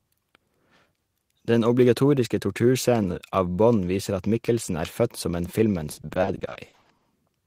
Den obligatoriske torturscenen av Bond viser at Mikkelsen er født som en filmens «bad guy».